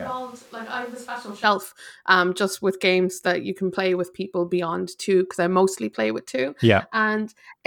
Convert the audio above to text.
involved. Yeah. Like, I have a special shelf um, just with games that you can play with people beyond two, because I mostly play with two. Yeah. And